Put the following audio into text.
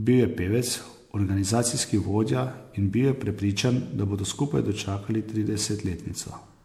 Bil je pevec, organizacijski vodja in bil je prepričan, da bodo skupaj dočakali tridesetletnico.